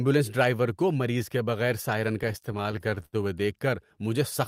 ambulance driver کو مریض کے بغیر سائرن کا استعمال کرتے ہوئے دیکھ کر مجھے سخت